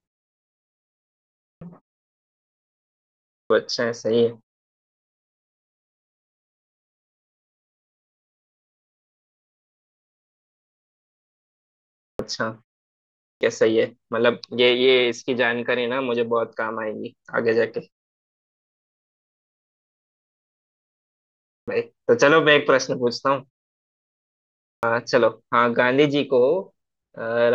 अच्छा है सही है अच्छा है सही है मतलब ये ये इसकी जानकारी ना मुझे बहुत काम आएगी आगे जाके भाई तो चलो मैं एक प्रश्न पूछता हूँ आ, चलो हाँ गांधी जी को आ,